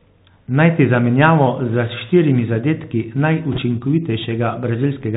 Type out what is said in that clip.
Najti zamenjavo za s štirimi zadetki najučinkovitejšega brazilskega